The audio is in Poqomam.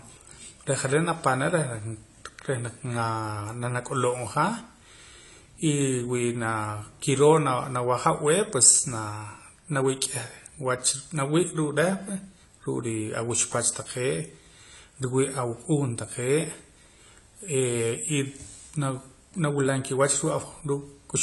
reh ja're' napana reh naa nak'ulub' ja y wii naa kiroo naja ab'eeh pues nawii k'ih wach nawii' ruu' reh pue ruu' ri awuxpach taqee' riwii' awuk'uun taqee' eeh y na nawilam kiwach taqee' ruu'